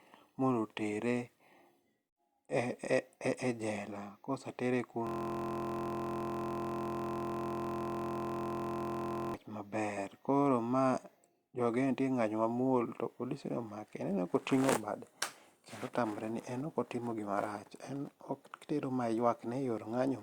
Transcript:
mondo otere e ejela kosetere kuno wach maber koro, ma jogi ne nitie e ng'anyo mamuol to koro polisegi omake koting'o bade en ok otimo gima rach otero mana ng'anyone eyo